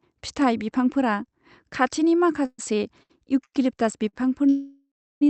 फिथाइ बिफांफोरा खाथिनि माखासे इउकेलिप्टास बिफांफोरनि